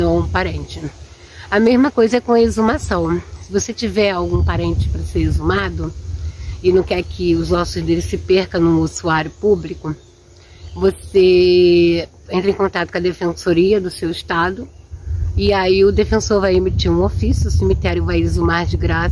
a um parente. A mesma coisa é com a exumação. Se você tiver algum parente para ser exumado e não quer que os ossos dele se percam no usuário público, você entra em contato com a defensoria do seu estado e aí o defensor vai emitir um ofício, o cemitério vai exumar de graça